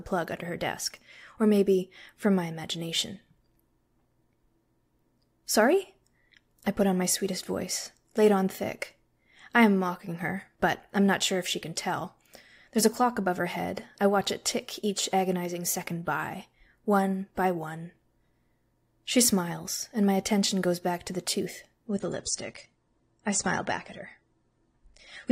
plug under her desk, or maybe from my imagination. Sorry? I put on my sweetest voice, laid on thick. I am mocking her, but I'm not sure if she can tell. There's a clock above her head. I watch it tick each agonizing second by, one by one. She smiles, and my attention goes back to the tooth with a lipstick. I smile back at her.